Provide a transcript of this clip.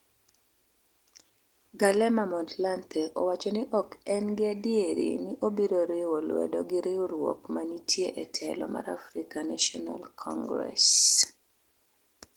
Kgalema Motlanthe wacho ni ok en gi adiera ni obiro riwon lwedo gi riwruok manitie e telo mar Afrian National Congress